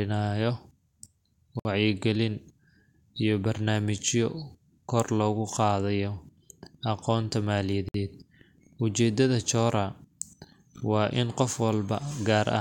marinayo wacyigelin iyo barnaamijyo kor loogu qaadayo aqoonta maaliyadeed. Ujeeddada Chora waa in qof walba, gaar